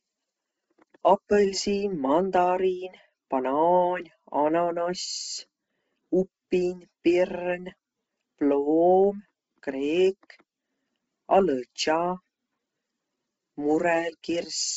Apõlsiin, mandariin, banaan, ananass, upin, pirn, pluum, kriik, alõtša, murõl, kirss,